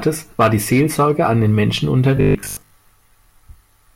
Rates war die "„Seelsorge an den Menschen unterwegs“".